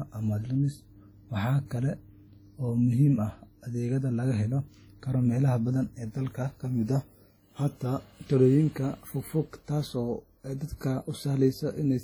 ama lumis. Waxa kale oo muhiim ah in adeegga laga heli karo meelo badan oo dalka ka mid ah, xataa tuulooyinka fogfog, taasoo dadka u sahlaysa inay